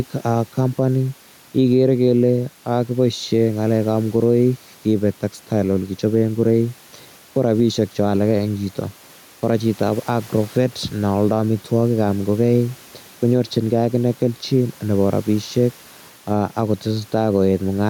company ikere kele kiposhe ngoroik keipe textile ole kichope ngoroik, ko rapishek cho alak rng' chito. Kora chitoap agrovet ne aldai amitwogik ap ngolaik ko nyorchingei akine kelchin nepo rapishek ak kotese tai koet